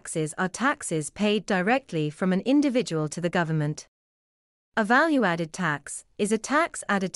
taxes are taxes paid directly from an individual to the government. A value added tax is a tax added